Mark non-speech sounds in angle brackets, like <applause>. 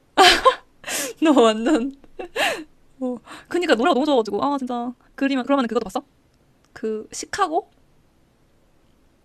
<laughs> 나 완전, 어. 그니까 노래가 너무 좋아가지고, 아, 진짜. 그리면, 그러면은 그것도 봤어? 그, 시카고?